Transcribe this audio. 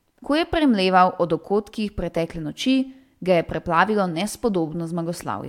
Ko je premleval o dogodkih pretekle noči, ga je preplavilo nespodobno zmagoslavje.